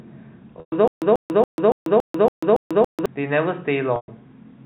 although they never stay long